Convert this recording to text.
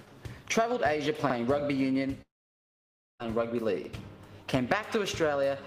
Travelled Asia playing rugby union, playing rugby league. Came back to Australia,